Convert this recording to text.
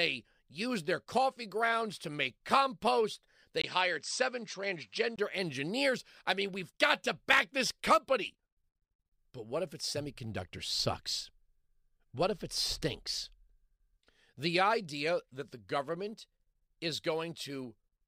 they used their coffee grounds to make compost, they hired seven transgender engineers. I mean, we've got to back this company. But what if its semiconductor sucks? What if it stinks? The idea that the government is going to